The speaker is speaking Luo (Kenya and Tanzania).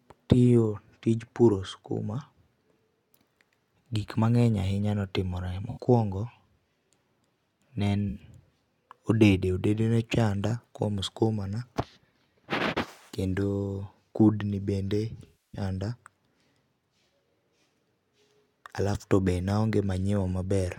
atiyo tij puro skuma, gik mangeny ahinya notimore. Mokuongo ne en odede, odede ne ochanda kuom skuma na kendo kudni bende nochanda, alafu tobe naonge manyuwa maber